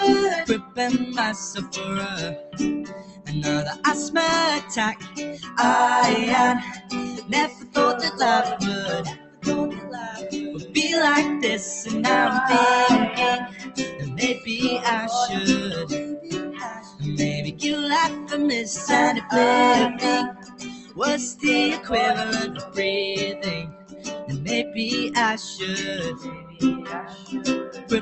should prepare myself for a